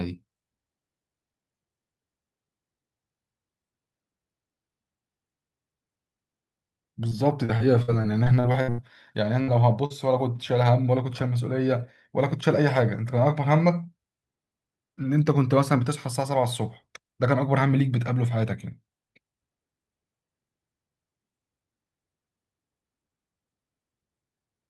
دي بالظبط دي حقيقة فعلا يعني احنا الواحد يعني احنا لو هتبص ولا كنت شايل هم ولا كنت شايل مسؤولية ولا كنت شايل أي حاجة أنت كان أكبر همك إن أنت كنت مثلا بتصحى الساعة 7 الصبح ده كان أكبر هم ليك بتقابله في حياتك يعني